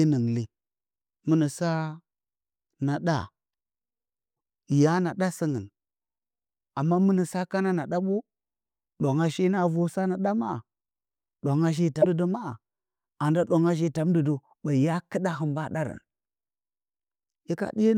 nəngɨn le mɨna sa na ɗa? Ya na ɗa sɨngɨn amma mɨnə kana na ɗa ɓa? Ɗwanga she na vər sana ɗa ma? Ɗwanga she tamdə ma? Anda ɗwangashe tamdə də ya kɨɗga hɨn ɓa ɗarən ye ka ɗiyə